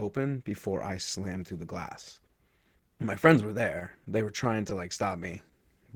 open before I slammed through the glass. My friends were there; they were trying to like stop me,